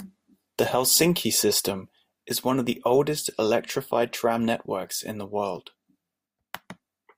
The Helsinki system is one of the oldest electrified tram networks in the world.